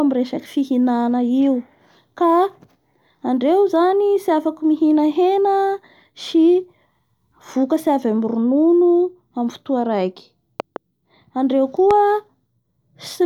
amin'ny resaky fihinanan io ka andreo zany tsy afaky mihina hena sy vokatsy avy amin'ny ronono amin'ny fotoa raiky andreo koa tsy